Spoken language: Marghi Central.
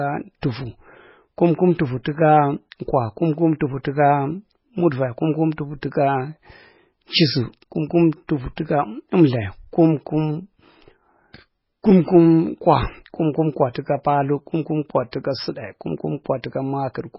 tufu, kum kum tufu tuka kwa, kum kum tufu tuka mutfae, kum tufu tuka emlthae, kum kum kwa, tuka paalthu, kum kum kwa’tuka’ sutdae kum kum kwa tuka maakir,